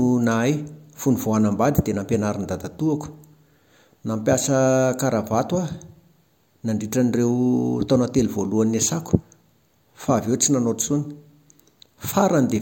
nahay, fony vao hanambady dia nampianarin'ny dadatoako. Nampiasa karavato aho nandritra ireo taona telo voalohany niasako. Fa avy eo tsy nanao intsony. Farany dia